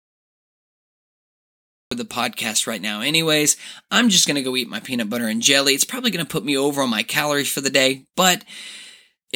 interrupt. the podcast right now, anyways. I'm just going to go eat my peanut butter and jelly. It's probably going to put me over on my calories for the day, but